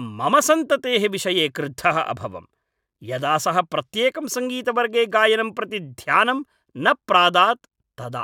मम सन्ततेः विषये क्रुद्धः अभवम् यदा सः प्रत्येकं सङ्गीतवर्गे गायनं प्रति ध्यानं न प्रादात् तदा।